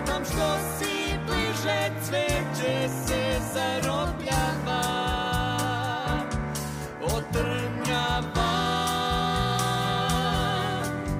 wszyscy zarodniawa, otrniawa.